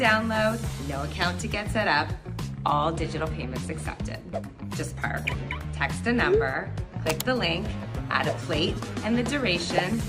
download, no account to get set up, all digital payments accepted. Just park, text a number, click the link, add a plate and the duration,